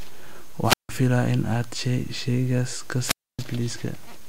filayaa in aad shaygaas ka liiska